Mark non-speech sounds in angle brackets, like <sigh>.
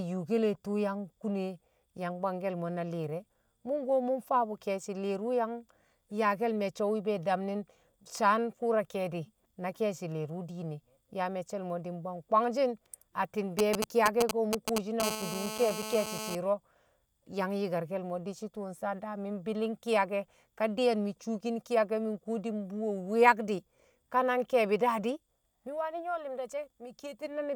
yuukele ti̱wṵ yang kune yang bwang mo̱ na li̱i̱r e̱, mṵ kuwo mum mfaabu ke̱e̱shi̱ li̱i̱rwṵ yang yaake̱l me̱cce̱ wṵ be̱e̱ damni̱n na ke̱e̱shi le̱e̱r wṵ diine yaa ne̱cce̱l mo̱ di̱ mbwang kwangshi̱n atti̱n be̱e̱bi̱ ki̱yake̱ ko̱ mṵ kuwoshi nang kudu nke̱e̱bi̱ ke̱e̱shi̱ shi̱i̱r o̱ yang yi̱karke̱l mo̱ dishi tiwṵ <unintelligible> da mi̱ mbi̱li̱ng ki̱yake̱ ka di̱ye̱n mi̱ shuukin ki̱yake̱ mi̱ kuwo di̱ mbṵṵ we̱ wi̱yak di̱, ka na nke̱e̱bi̱ daadi̱ mi waani̱ nyṵwe̱ li̱mda she̱ mi kiyetin na ni̱bi̱